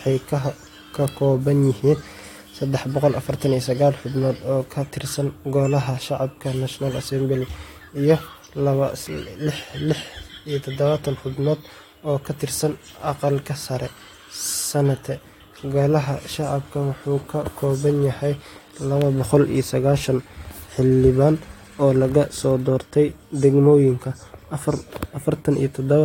waxay ka kooban yihiin sedex boqol iyo afaratan iyo sagal xubnood oo ka tirsan Golaha Shacabka National Assembly) iyo lixdan iyo todoba xubnood oo ka tirsan Aqalka Sare Senate. Golaha Shacabka wuxuu ka kooban yahay laba boqol sagashan xildhibaan oo laga soo doortay degmooyinka, afartan iyo todoba